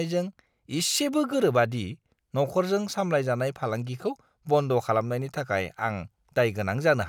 इसेबो गोरोबा दि नखरजों सामलायजानाय फालांगिखौ बन्द खालामनायनि थाखाय आं दायगोनां जानो